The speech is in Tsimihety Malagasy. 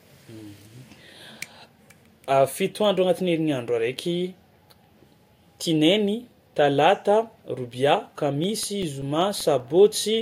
A fito andro agnatin'ny herignandro araiky: tinainy, talata, robià, kamisy, zoma, sabôtsy,